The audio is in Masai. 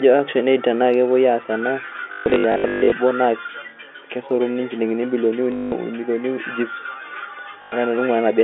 Action Aid tenaa kepoi aas ena, ore tiatua olari obo ake naa kesotuni injilingini ibilioni uni o milioni iip are aitungua nena